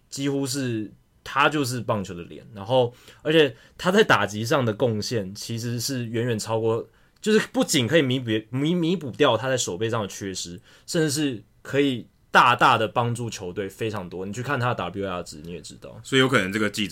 几乎是他就是棒球的脸。然后，而且他在打击上的贡献其实是远远超过，就是不仅可以弥补弥弥补掉他在手背上的缺失，甚至是可以大大的帮助球队非常多。你去看他的 WAR 值，你也知道。所以有可能这个记